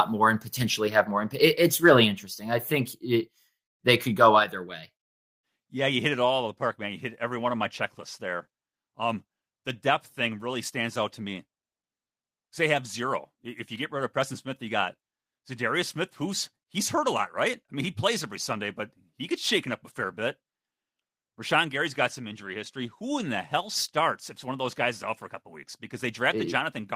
more and potentially have more impact? It, it's really interesting. I think it, they could go either way. Yeah, you hit it all of the park, man. You hit every one of my checklists there. Um, the depth thing really stands out to me. They have zero. If you get rid of Preston Smith, you got Za'Darius Smith, who's he's hurt a lot, right? I mean, he plays every Sunday, but he gets shaken up a fair bit. Rashan Gary's got some injury history. Who in the hell starts if one of those guys is out for a couple weeks? Because they drafted Jonathan